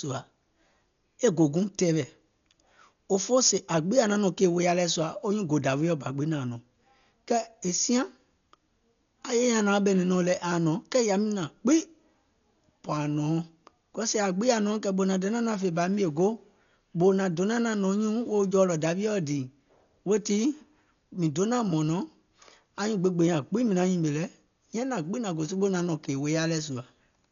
sùà e gò guùŋ tɛɛwɛ̀, òfoo sèè aŋ gbìŋ naŋ nɔ̀ŋ kèè woya lɛɛ̀ sùà, wo nyuùŋ gò dȧwiɔ̀ bȧ gbiŋ naȧŋ nɔ̀ŋ, kɛɛ è siaŋ aŋ yè nyaŋ naaŋ ɓɛ̀nɛ̀ŋ nɔ̀ŋ lɛ̀ aaŋ nɔ̀ŋ kɛɛ yàwi nȧȧŋ gbiŋ ɓɔ̀ ȧŋ nɔ̀ɔŋ, becauae sèè aŋ gbiŋ ȧŋ nɔ̀ɔŋ kɛ̀ ɓòò nȧŋ donȧŋ naȧŋ fè bȧ mìè go, ɓòò nȧŋ do naȧŋ nȧŋ nɔ̀ŋ nyùùŋ wèè wo jɔ̀ɔ̀lɔ̀ dȧwiɔ̀ dìì, weètii, mìŋ donȧŋ mɔ̀nɔ̀ŋ, anyuùŋ gbeegbèè nyaŋ gbiŋ mìŋ naŋ nyìmè lɛ, nyɛ̀iŋ nȧȧŋ gbiŋ nȧŋ gò sòpoò naŋ nɔ̀ŋ kèè woya lɛɛ̀ sùà,